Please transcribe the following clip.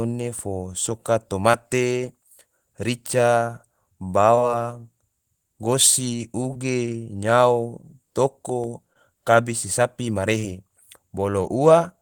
ngone fo soka tomate, rica, bawang, gosi, uge, nyao, toko, kabi, se sapi ma rehe, bolo ua